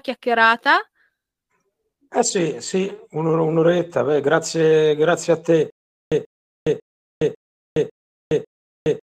chiacchierata. Eh sì, sì, un'ora, un'oretta, Beh, grazie, grazie a te. che,